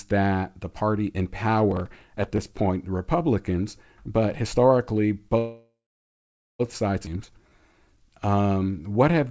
that the party in power at this point, the Republicans, but historically, both sides games. Um, what have